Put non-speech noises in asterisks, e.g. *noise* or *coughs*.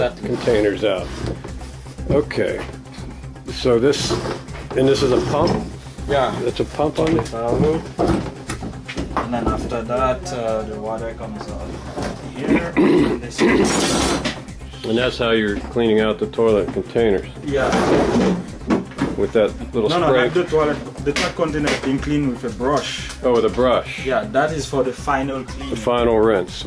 exactly. containers out. Okay. So this, and this is a pump? Yeah. It's a pump on it? Uh, and then after that, uh, the water comes out here. *coughs* and that's how you're cleaning out the toilet containers? Yeah with that little no, spray. No, no. the toilet. The toilet container is being cleaned with a brush. Oh, with a brush. Yeah, that is for the final clean. The final rinse